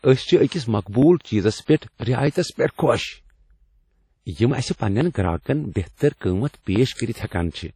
أسۍ چھِ أكِس مقبول چیزس پیٹھ رعایتس پیٹھ خۄش ، یِم اسہِ پنین گراكن بہتر قۭمَتھ پیش كٔرِتھ ہیكان چھِ۔